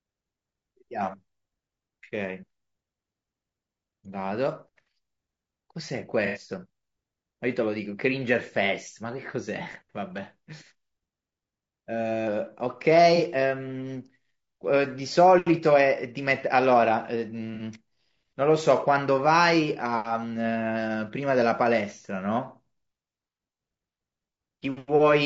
Vediamo. Ok, vado. Cos'è questo? Ma Io te lo dico, Cringer Fest, ma che cos'è? Vabbè. Eh, ok, ehm, eh, di solito è di met- allora, ehm, non lo so, quando vai a, mm, eh, prima della palestra, no? Ti vuoi